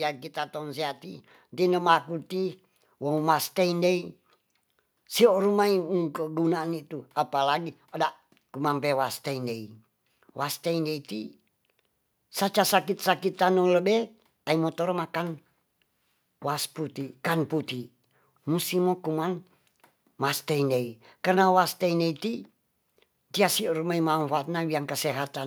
kita sonsaiti denamakuti womanstendei sio rumai ingko kegunaintu apalagi kumangpewastendei waistendeisti saca sakit-sakit tanolebe taimormakan wasputikan kanputi musimo kumang maistendei karna watendeiti diastirumowengan angkaseatan